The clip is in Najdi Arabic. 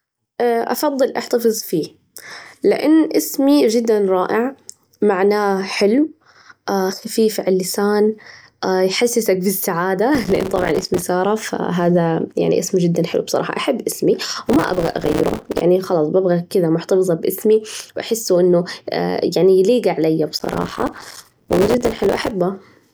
أفضل احتفظ فيه لأن إسمي جداً رائع، معناه حلو، خفيف على اللسان، يحسسك بالسعادة، لأن طبعا إسمي سارة، فهذا يعني اسمي جداً حلو بصراحة، أحب اسمي وما أبغى أغيره، يعني خلاص ببغى كذا محتفظة باسمي و أحسه إنه يعني يليج علي بصراحة، وجدا حلو أحبّه.